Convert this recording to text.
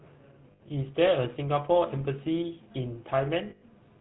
is there a Singapore Embassy in Thailand